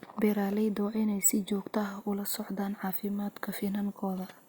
Beeralayda waa inay si joogto ah ula socdaan caafimaadka finankooda.